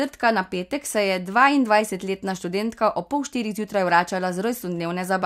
četrtka na petek se je dvaindvajsetletna študentka ob pol štirih zjutraj vračala z rojstnodnevne